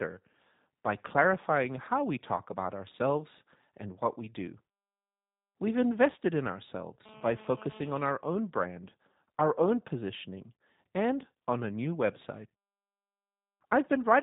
– by clarifying how we talk about ourselves and what we do. We've invested in ourselves by focusing on our own brand, our own positioning, and on a new website. I've been writing